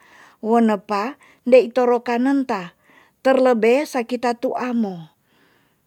wo nepa dei toro kanen ta terlebe sakita tua mo